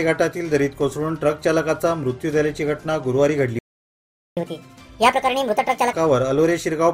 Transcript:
घाटातील दरीत कोसळून ट्रक चालकाचा मृत्यू झाल्याची घटना गुरुवारी घडली होती या प्रकरणी मृत ट्रक चालकावर अलोरे शिरगाव